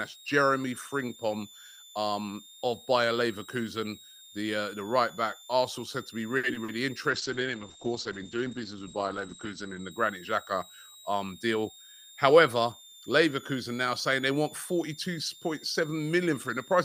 that's Jeremy Frimpong um, of Bayer Leverkusen, the uh, the right back. Arsenal said to be really, really interested in him. Of course, they've been doing business with Bayer Leverkusen in the Granit Xhaka um, deal. However, Leverkusen now saying they want 42.7 million for him. The price